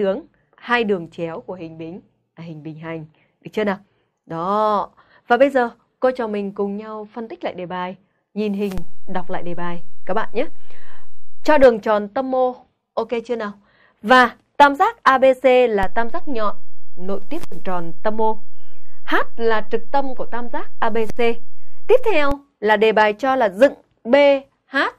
đường, hai đường chéo của hình bình à, hình bình hành. Được chưa nào? Đó. Và bây giờ cô trò mình cùng nhau phân tích lại đề bài, nhìn hình, đọc lại đề bài các bạn nhé. Cho đường tròn tâm mô, ok chưa nào? Và tam giác ABC là tam giác nhọn, nội tiếp đường tròn tâm mô. H là trực tâm của tam giác ABC. Tiếp theo là đề bài cho là dựng BHCD